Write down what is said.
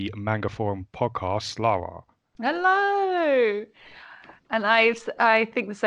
Manga Forum podcast, Lara. Hello. And I, I think the